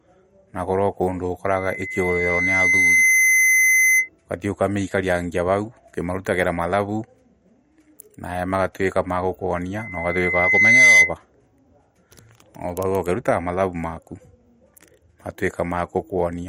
na kũrĩo kũndũ ũkoraga ĩkĩbũthĩrwo nĩ athuuri, ũgathiĩ ũkamĩikarangia bau, ũkĩmarutagĩra mathabu, naya magatuĩka magũkuonia ũgatuĩka wa kũmenyera oba? Obau ũkĩrutaga mathabu maku, matuĩka makũkuonia